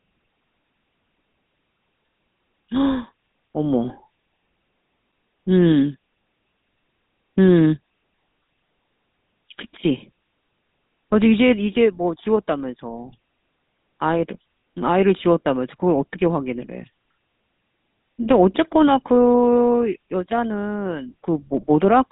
어머, 음, 음, 그치? 맞아, 이제, 이제 뭐 지웠다면서. 아이를, 음, 아이를 지웠다면서. 그걸 어떻게 확인을 해? 근데 어쨌거나 그 여자는 그 뭐, 뭐더라?